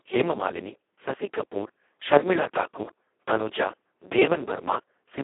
Hema Malini, Shashi Kapoor, Sharmila Tagore, Tanuja, Deven Verma,